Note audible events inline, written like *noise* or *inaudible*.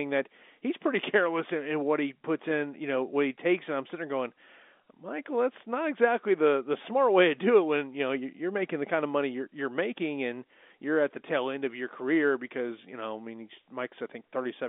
that he's pretty *laughs* careless in, in what he puts in you know what he takes and i'm sitting there going Michael, that's not exactly the, the smart way to do it when you know you're making the kind of money you're you're making and you're at the tail end of your career because you know I mean Mike's I think 37